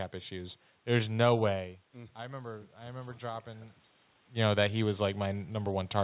cap issues. There's no way. Mm. I remember I remember dropping, Adams. you know, that he was like my number one